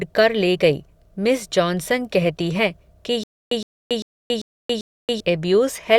क़र ले गई, Miss Johnson कहती हैं, कि ये एब्यूज़